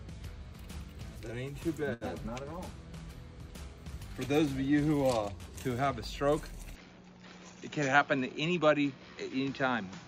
That ain't too bad. No, not at all. For those of you who uh, to have a stroke. It can happen to anybody at any time.